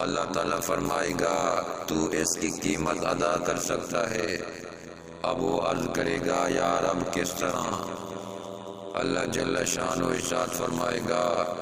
اللہ تعالیٰ فرمائے گا تو اس کی قیمت ادا کر سکتا ہے اب وہ عرض کرے گا یا رب کس طرح اللہ جل شان و اشاد فرمائے گا